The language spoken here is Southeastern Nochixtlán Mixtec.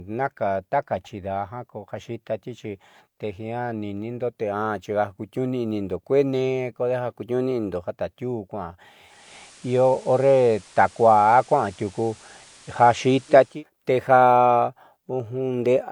taka chidaá ja xiitati xi te jiaa ninindo te a xijakutiuni'inindo kuee neen kodeja a kutniooni'inido ja tatiuu kuaá io horre takuaá tiuku jaxiitati teja nde'eando